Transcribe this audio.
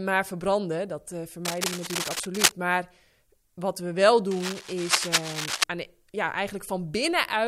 maar verbranden. Dat vermijden we natuurlijk absoluut. Maar wat we wel doen is ehm, aan, ja, eigenlijk van binnenuit